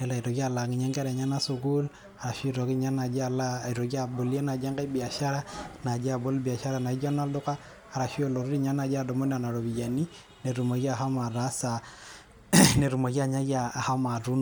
nelo aitoki alaakinye nkera enyenak sukuul, ashu itoki ninye naaji alo aa atoki abolie naaji enkae biashara naaji abol biashara naijo enolduka arashu elotu naaji adumu nena ropiani netumoki ashomo ataasa, netumoki anyaaki ashomo atuuno